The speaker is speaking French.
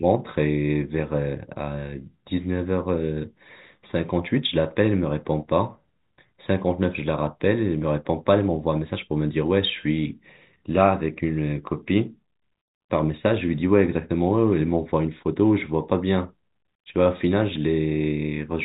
rentre et vers euh, à 19h58, je l'appelle, elle me répond pas. 59, je la rappelle, elle me répond pas, elle m'envoie un message pour me dire, ouais, je suis là avec une copine. Par message, je lui dis, ouais, exactement, ouais, ouais. elle m'envoie une photo, je vois pas bien. Tu vois, au final, je les